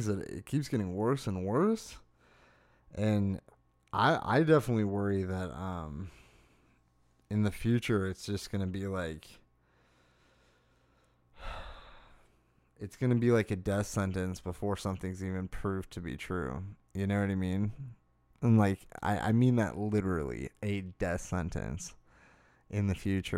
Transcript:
that it keeps getting worse and worse. And I I definitely worry that um in the future, it's just going to be like. It's going to be like a death sentence before something's even proved to be true. You know what I mean? And like, I, I mean that literally a death sentence in the future.